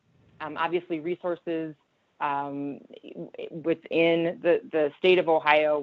um, obviously resources um, within the, the state of Ohio